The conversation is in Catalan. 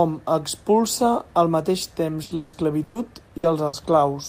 hom expulsa al mateix temps l'esclavitud i els esclaus.